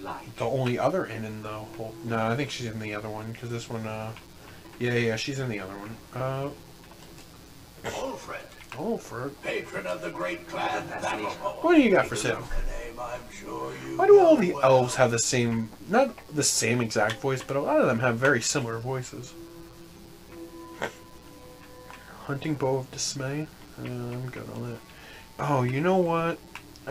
like. the only other inn in the whole. No, I think she's in the other one because this one. uh... Yeah, yeah, she's in the other one. Uh, Oh, for patron of the great clan. What do you got for sale? Why do all the elves have the same, not the same exact voice, but a lot of them have very similar voices? Hunting bow of dismay. Uh, I'm good on that. Oh, you know what?